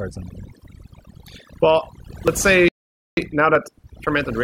card's in the game. Well, let's say now that Tormented